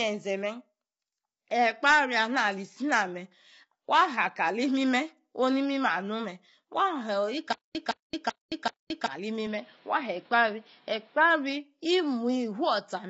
nen ze me ekpari ana alisi na me wa ha kali imime onu ni imime anu me wa hii ooika kali imime wa he ekpari ekpari imuyi ifuor achame